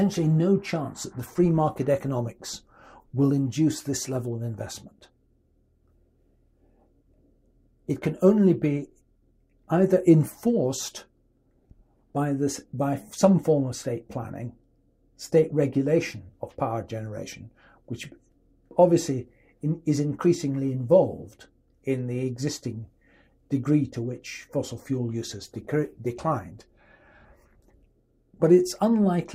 essentially no chance that the free market economics will induce this level of investment. It can only be either enforced by this by some form of state planning, state regulation of power generation, which obviously in, is increasingly involved in the existing degree to which fossil fuel use has dec- declined. But it's unlikely